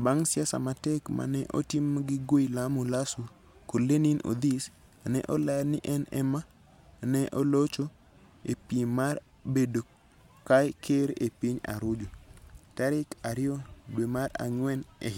Bang ' siasa ma tek ma ne otim gi Guillermo Lasso kod LeninOdhis, ne oland ni en ema ne olocho e piem mar bedo ker e piny Arujo, tarik 2 dwe mar ang'wen e